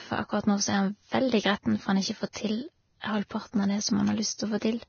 For akkurat nå så er han veldig gretten for han ikke får til halvparten av det som han har lyst å få til.